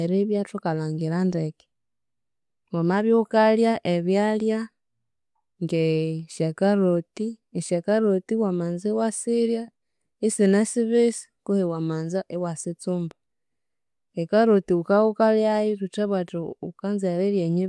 eribya thukalhangira ndeke, wamabya wukalya ebyalya ng'esya caroti, esya caroti wamanza iwasirya isine sibisi, kwihi wamanza iwasitsumba, e caroti wukabya wukalyayu, thuthabugha thuthi wukanza erirya